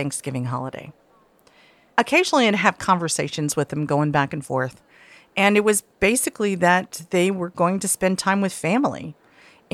Thanksgiving holiday. Occasionally, I'd have conversations with them going back and forth. And it was basically that they were going to spend time with family.